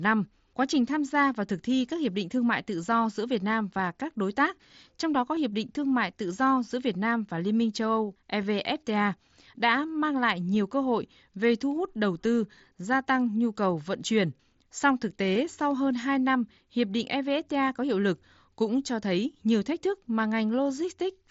năm – quá trình tham gia và thực thi các hiệp định thương mại tự do giữa Việt Nam và các đối tác, trong đó có hiệp định thương mại tự do giữa Việt Nam và Liên minh châu Âu EVFTA đã mang lại nhiều cơ hội về thu hút đầu tư, gia tăng nhu cầu vận chuyển. Song thực tế, sau hơn 2 năm hiệp định EVFTA có hiệu lực cũng cho thấy nhiều thách thức mà ngành logistics